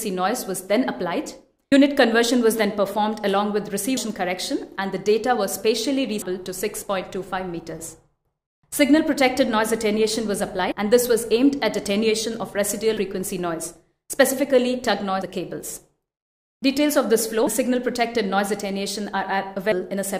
noise, was then applied. Unit conversion was then performed along with receiver motion correction, and the data was spatially resampled to 6.25 meters. Signal protected noise attenuation was applied, and this was aimed at attenuation of residual frequency noise, specifically tug noise the cables. Details of this flow the signal protected noise attenuation are available in a